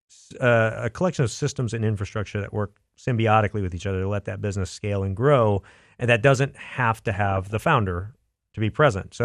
uh, a collection of systems and infrastructure that work symbiotically with each other to let that business scale and grow. And that doesn't have to have the founder to be present. So